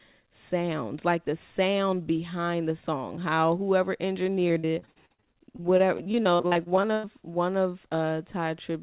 sounds, like the sound behind the song, how whoever engineered it, whatever you know, like one of one of uh Tye Tribbett's